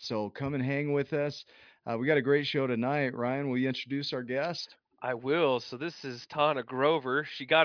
So come and hang with us. Uh, we got a great show tonight. Ryan, will you introduce our guest? I will. So this is Tana Grover. She got